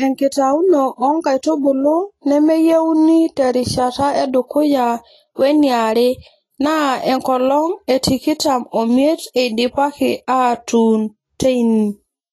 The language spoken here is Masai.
enkitauno oo nkaitubulu nemeyieuni terishata edukuya we niare naa enkolong e tikitam o miet eidipaki aatuun tein